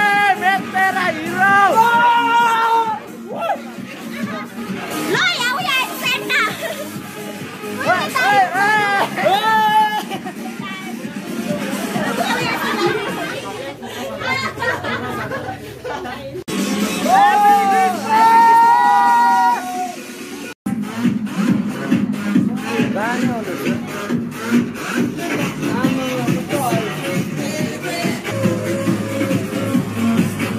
Vermiyorlar.